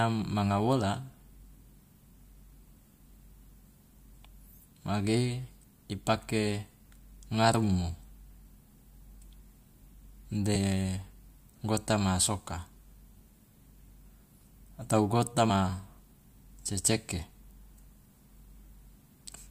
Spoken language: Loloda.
manga wola mage i pake ngarumu de gota ma soka atau gota ceceke,